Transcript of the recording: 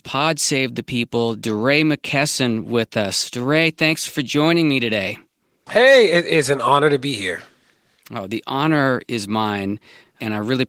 Pod Save the People, DeRay McKesson, with us. DeRay, thanks for joining me today. Hey, it is an honor to be here. Oh, the honor is mine, and I really